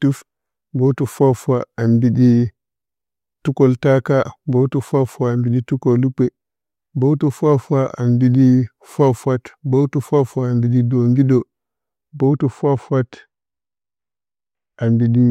tuf, bowtɨ fwatfwat ambidi tukəltaka bowtɨ fwatfwat ambidi tukəlukpe bowtɨ fwatfwat ambiɗi fwatfwat bowtɨ fwafwat ambiɗi dombiɗə bowtɨ fwafwat a mbiɗɨ